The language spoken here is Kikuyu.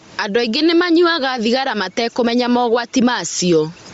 Andũ aingĩ nĩ manyuaga thigara matekũmenya mogwati ma cio.